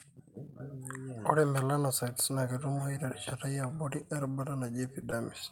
Ore melanocytes na ketumoyu terishata yiabori erubata naaji epidermis.